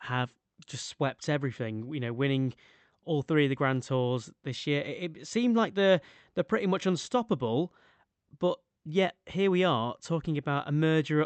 have just swept everything you know winning all three of the grand tours this year it, seemed like they're they're pretty much unstoppable but yet here we are talking about a merger